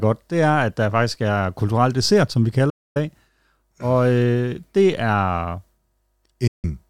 godt, det er, at der faktisk er kulturelt dessert, som vi kalder dag. Og øh, det er... En